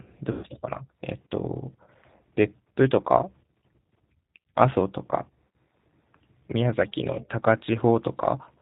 どたかなえっと、別府とか、阿蘇とか、宮崎の高千穂とか、